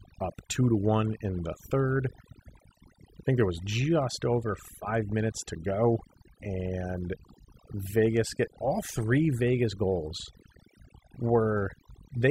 up two to one in the third. I think there was just over five minutes to go, and Vegas get all three Vegas goals were they